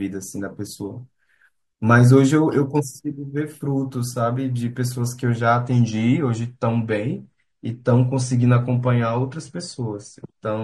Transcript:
vida, assim, da pessoa. Mas hoje eu, eu consigo ver frutos, sabe, de pessoas que eu já atendi, hoje estão bem e estão conseguindo acompanhar outras pessoas.